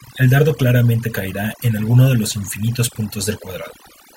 el dardo claramente caerá en alguno de los infinitos puntos del cuadrado.